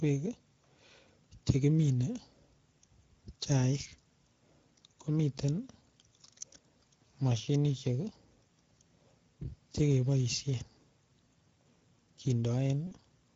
chekimine chaik komiten mashinishek chekeboishen kindoen